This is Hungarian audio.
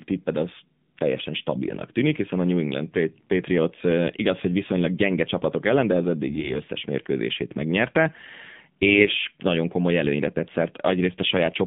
tipped az teljesen stabilnak tűnik, hiszen a New England Patriots igaz, hogy viszonylag gyenge csapatok ellen, de az eddigi összes mérkőzését megnyerte, és nagyon komoly előnyre tett szert. Egyrészt a saját